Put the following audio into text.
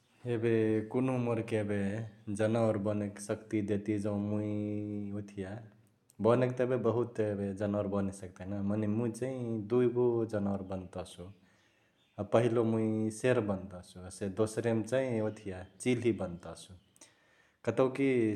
एबे कुन्हु मोरके एबे जनावर बनेके सक्ती देतिय जौं मुइ ओथिया बनेके त एबे बहुत एबे जनावर बने सक्तही ना मने मुइ चैं दुइगो जनावर बनतसु । अ पहिलो मुइ शेर बनतसु हसे दोसरे मा चैं ओथिया चिल्ही बन्तसु कतौकी